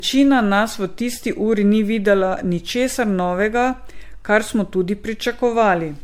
Večina nas v tisti uri ni videla ničesar novega, kar smo tudi pričakovali.